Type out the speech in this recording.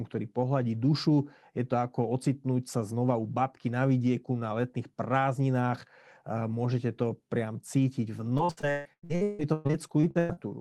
ktorý pohľadí dušu. Je to ako ocitnúť sa znova u babky na vidieku na letných prázdninách. E, môžete to priam cítiť v nose. Nejde pritom o detskú literatúru.